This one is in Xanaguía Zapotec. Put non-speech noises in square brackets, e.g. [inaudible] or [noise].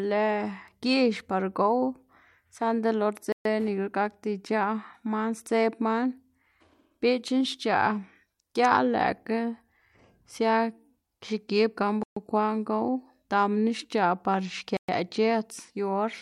lë gix par gow, saꞌnda lëꞌ or dze nika gakda ic̲h̲aꞌ man sdzeb man, [noise] biꞌchna xc̲h̲aꞌ giaꞌl lëꞌkga sia xegib gan bekwaꞌn gow, damna xc̲h̲aꞌ par xkëꞌ c̲h̲edz yu or. [noise]